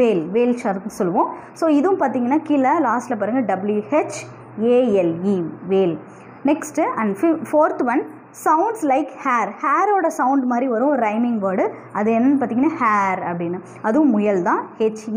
வேல் வேல் ஷர்க்னு சொல்லுவோம் ஸோ இதுவும் பார்த்தீங்கன்னா கீழே லாஸ்ட்டில் பாருங்கள் W H A L E whale next and ஃபி fourth one sounds like hair ஹேரோட சவுண்ட் மாதிரி வரும் ரைமிங் வேர்டு அது என்னென்னு பார்த்தீங்கன்னா ஹேர் அப்படின்னு அதுவும் முயல் தான்